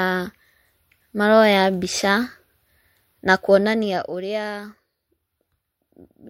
maroya mbica na